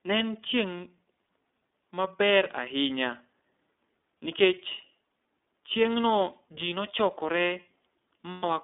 ne en chieng' maber ahinya, nikech chieng'no ji nochokore